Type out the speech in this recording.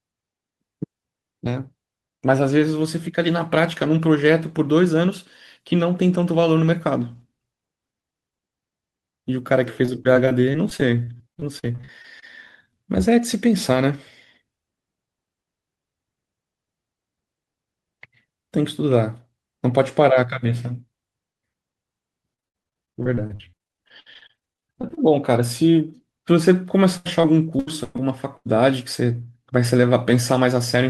né? Mas às vezes você fica ali na prática, num projeto por dois anos que não tem tanto valor no mercado. E o cara que fez o PhD, não sei, eu não sei. Mas é de se pensar, né? Tem que estudar. Não pode parar a cabeça. né? É Verdade. Mas tá bom, cara. Se, se você começar a achar algum curso, aí, alguma faculdade que você vai se levar a pensar mais a sério